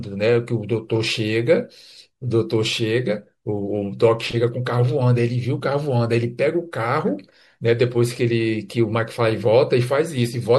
né? Que o doutor chega O doutor chega, o, o Doc chega com o carro voando, aí ele viu o carro voando, aí ele pega o carro, né, depois que ele que o McFly volta e faz isso, e volta